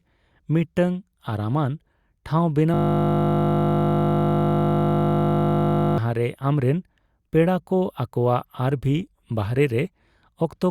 ᱢᱤᱫᱴᱟᱝ ᱟᱨᱟᱢᱟᱱ ᱴᱷᱟᱸᱣ ᱵᱮᱱᱟᱣ ᱡᱟᱦᱟᱸ ᱨᱮ ᱟᱢᱨᱮᱱ ᱯᱮᱲᱟ ᱠᱚ ᱟᱠᱚᱣᱟᱜ ᱟᱨᱹᱵᱷᱤ ᱵᱟᱦᱚᱨᱮ ᱨᱮ ᱚᱠᱛᱚ